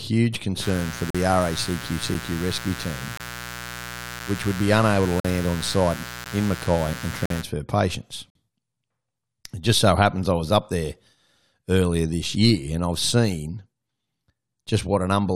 huge concern for the CQ rescue team, which would be unable to land on site in Mackay and transfer patients. It just so happens I was up there earlier this year and I've seen just what an